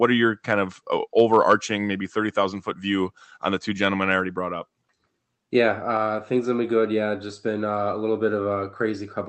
what are your kind of uh, overarching, maybe thirty thousand foot view on the two gentlemen I already brought up? Yeah, uh, things have been good. Yeah, just been uh, a little bit of a crazy couple